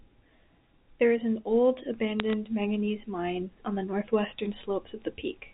There is an old, abandoned manganese mine on the northwestern slopes of the peak.